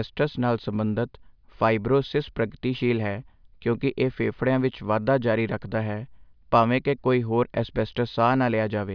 Asbestos ਨਾਲ ਸਬੰਧਤ fibrosis ਪ੍ਰਗਤੀਸ਼ੀਲ ਹੈ ਕਿਉਂਕਿ ਇਹ ਫੇਫੜਿਆਂ ਵਿੱਚ ਵਾਧਾ ਜਾਰੀ ਰੱਖਦਾ ਹੈ ਭਾਵੇਂ ਕਿ ਕੋਈ ਹੋਰ ਐੱਸ-ਬੈਸਟਸ ਸਾਹ ਨਾ ਲਿਆ ਜਾਵੇ।